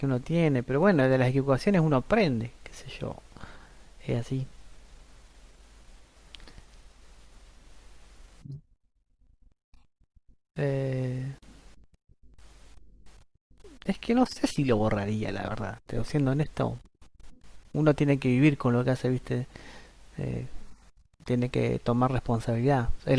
que uno tiene, pero bueno, de las equivocaciones uno aprende, qué sé yo, es así. Eh, es que no sé si lo borraría, la verdad, pero siendo honesto, uno tiene que vivir con lo que hace, viste, Eh, tiene que tomar responsabilidad. Es